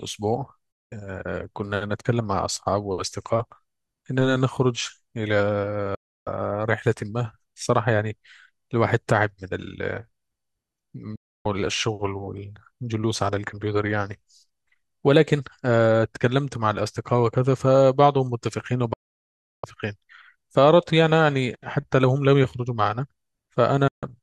الأسبوع آه، كنا نتكلم مع أصحاب وأصدقاء إننا نخرج إلى آه، رحلة ما صراحة يعني الواحد تعب من الموضوع الشغل والجلوس على الكمبيوتر يعني ولكن آه، اتكلمت مع الأصدقاء وكذا فبعضهم متفقين وبعضهم متفقين فأردت يعني يعني حتى لو هم لم يخرجوا معنا فأنا